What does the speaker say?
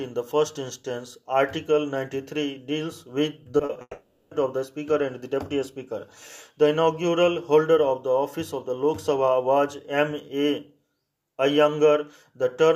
in the first instance. Article 93 deals with the of the Speaker and the Deputy Speaker. The inaugural holder of the office of the Lok Sabha was M.A. Iyengar. The term